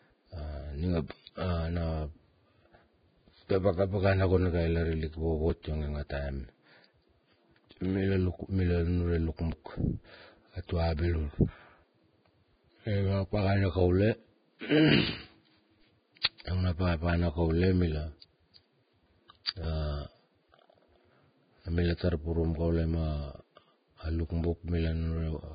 A ning ap a an a pakana kondi ka lari lik vovot ionge taem mila luk, mila nunure luk buk, atua bilur, ninga pakana kaule iong na paka pakana kaule mila, a mila tar purum kaule ma luk buk mila nunure